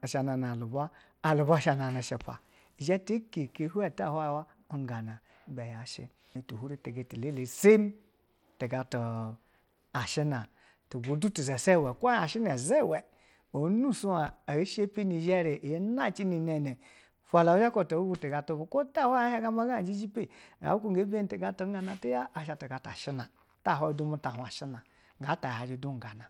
shi aluba shinaw hwayi sipa, ike ke ta wayi wa seyi tiga ta lele sina tu zha iwe ono shwo ti zha iwe yeri anace nu nana ta hwayi bani na tiga tu gana sweyi tiga gana, ta hweyi ti mu ta hwan asina ta hwan ungana